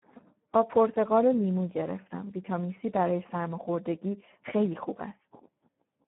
آب پرتقال و لیمو گرفتم ویتامین سی برای سرماخوردگی خیلی خوب است